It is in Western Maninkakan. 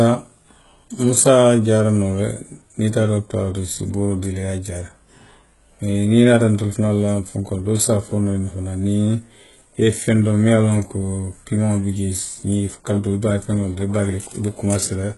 moo se a jaara noo le. niŋ i taata opitaaloo to i se booroo dii i la i ye a jaara. Mee niŋ a ye a tara ntolu fanaŋ la fenkoo, doolu se a fonoo i ye fanaŋ niŋ i ye feŋ domo miŋ ye a loŋ ko pimaŋo bi jee. i be komaasee la